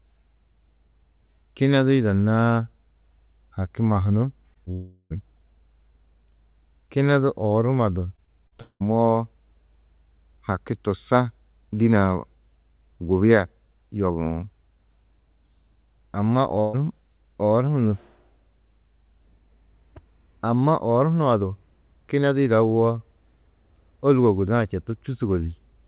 kinedu yidanãá, haki mahunu Kinedu oor numa du tamoo, haki tusa dînee-ã gubia yobuú. Amma oor hunã du kinedu yidawo, ôlugo guda-ã četu čûsugo di